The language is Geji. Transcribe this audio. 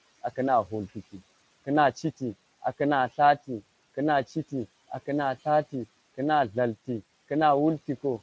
a ka̱na hwol tuki, ka̱na citi aka̱ natlati ka̱na citi aka̱ natlati ka̱na dlalti aka̱na wulti koo